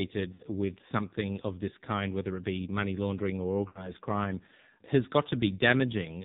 with something of this kind, whether it be money laundering or organized crime, has got to be damaging.